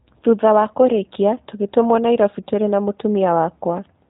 Thutha wa kũrĩkia, tũgĩtũmwo Nairobi tũrĩ na mũtumia wakwa.